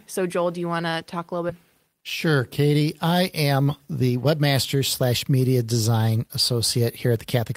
So, Joel, do you want to talk a little Sure, Katie. I am the webmaster slash media design associate here at the Catholic